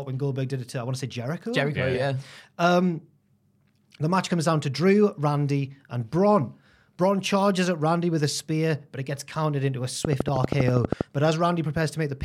when Goldberg did it to, I want to say Jericho. Jericho, yeah. yeah. Um, the match comes down to Drew, Randy, and Bron. Bron charges at Randy with a spear, but it gets countered into a swift RKO. But as Randy prepares to make the